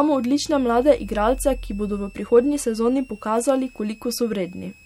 odlične mlade igralce, ki bodo v prihodnji sezoni pokazali, koliko so vredni.